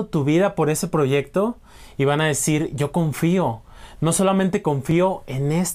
tu vida por ese proyecto y van a decir, yo confío. No solamente confío en este